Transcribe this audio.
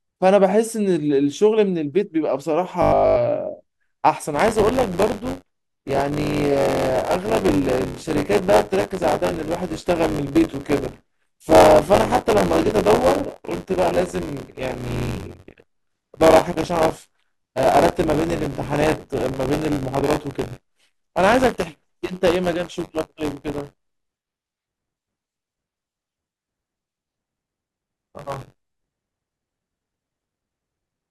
فانا بحس ان ال- الشغل من البيت بيبقى بصراحة احسن عايز اقول لك برضو يعني آه، اغلب ال- الشركات بقى تركز على ده ان الواحد يشتغل من البيت وكده ف- فانا حتى لما جيت ادور قلت بقى لازم يعني ادور على حاجة عشان اعرف آه، ارتب ما بين الامتحانات آه، ما بين المحاضرات وكده انا عايزك تحكي انت ايه مجال شغلك طيب وكده اه